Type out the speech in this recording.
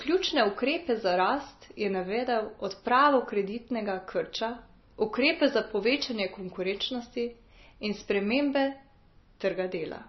ključne ukrepe za rast je navedel odpravo kreditnega krča, ukrepe za povečanje konkurenčnosti in spremembe trga dela.